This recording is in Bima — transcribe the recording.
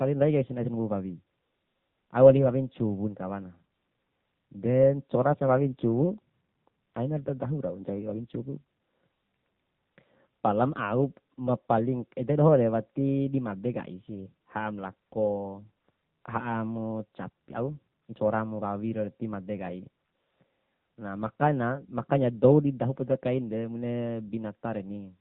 kali ndai nae sarumbu wawi, au wali wawi ncuwu de ncora sawawi ncuwu, aina dadahu rau ndai wawi ncuwu. Palam auk ma paling, ede dohore wati di madekai si, ha'a mu laku, ha'a mu, au ncora mu wawi tidi made kai, makanya dou di dahu poda kainde bune binatare ni